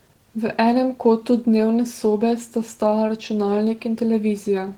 V enem kotu dnevne sobe sta stala računalnik in televizija.